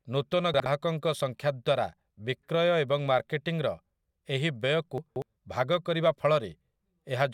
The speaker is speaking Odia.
ନୂତନ ଗ୍ରାହକଙ୍କ ସଂଖ୍ୟା ଦ୍ୱାରା ବିକ୍ରୟ ଏବଂ ମାର୍କେଟିଂର ଏହି ବ୍ୟୟକୁ ଭାଗ କରିବା ଫଳରେ ଏହା